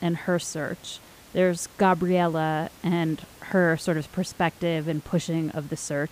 and her search there's Gabriella and her sort of perspective and pushing of the search,